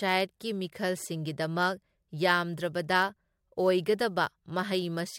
ꯄꯟꯆꯥꯌꯠꯀꯤ ꯃꯤꯈꯜꯁꯤꯡꯒꯤꯗꯃꯛ ꯌꯥꯝꯗ꯭ꯔꯕꯗ ꯑꯣꯏꯒꯗꯕ ꯃꯍꯩ ꯃꯁꯤꯡꯒꯤ